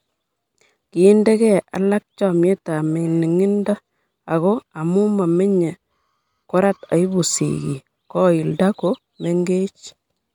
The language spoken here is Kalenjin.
kiinde gei alak chmyetab mining'indo, aku amu mamenye kurat aibut sigik, koilda ko mengechen